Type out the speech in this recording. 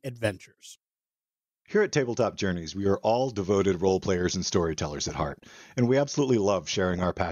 adventures. Here at Tabletop Journeys, we are all devoted role players and storytellers at heart, and we absolutely love sharing our passion